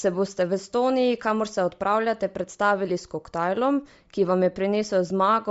Se boste v Estoniji, kamor se odpravljate, predstavili s koktajlom, ki vam je prinesel zmago